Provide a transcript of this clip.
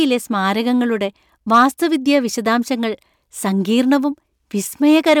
സ്മാരകങ്ങളുടെ വാസ്തുവിദ്യാ വിശദാംശങ്ങൾ സങ്കീർണ്ണവും വിസ്മയകരവുമാണ്.